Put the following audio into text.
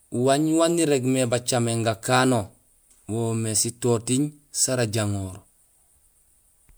Waañ waan irégmé gacaméén gakano wo woomé sitoting sara jaŋoor